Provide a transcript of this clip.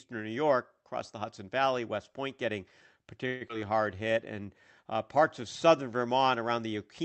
eastern New York, across the Hudson Valley, West Point getting particularly hard hit. And uh, parts of southern Vermont around the